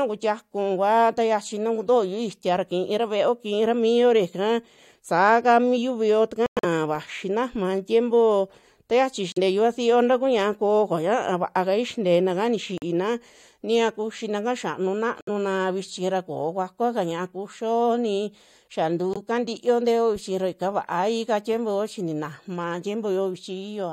nuju kutiakun kua, ta xiachi kuntuo yu'u itia ra kiira ve'eo kira miyo ra yaka saaka mi yuvi yoo taka, vaxi naama tiempo tayachi xinte yuvasio ta ña'a koo koña vaakai xintenaka nixiina, ni ya kuxinaka xianu naanuna vichi ra koo kuakua ka ñia'a kuxio ni yaa tuuka ntiyo teo vichi ra yaka va'ai kaa tiempo yoo, chi ninama tiempo yo'o vichi yi'iyoa.